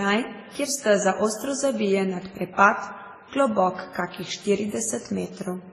kraj, kjer steza ostro zavije nad prepad, globok kakih štirideset metrov.